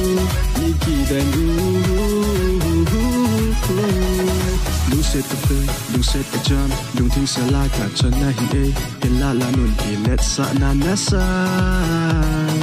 jam Dung thing sa lai ka chan na hi e Hin la la nun hi let sa na na sa